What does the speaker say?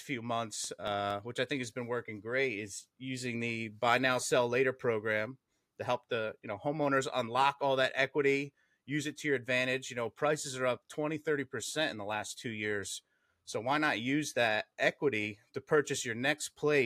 few months, uh, which I think has been working great, is using the buy now, sell later program to help the you know homeowners unlock all that equity use it to your advantage. You know, prices are up 20, 30% in the last two years. So why not use that equity to purchase your next place